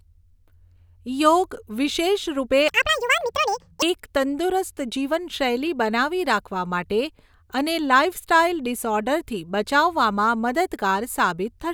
યોગ, વિશેષ રૂપે આપણા યુવાન મિત્રોને એક તંદુરસ્ત જીવનશૈલી બનાવી રાખવા માટે અને લાઇફસ્ટાઇલ ડિસઑર્ડરથી બચાવવામાં મદદગાર સાબિત